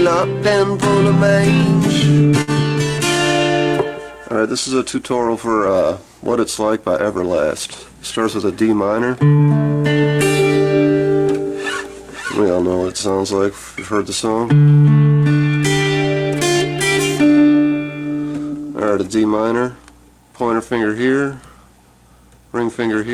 dreadlocked and full of mange. Alright, this is a tutorial for uh, What It's Like by Everlast. It starts with a D minor. We all know what it sounds like if you've heard the song. Alright, a D minor pointer finger here, ring finger